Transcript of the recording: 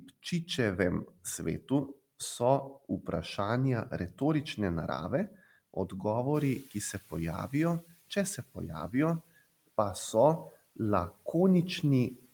Filipčičevem svetu so vprašanja retorične narave, odgovori, ki se pojavijo, če se pojavijo, pa so lakonični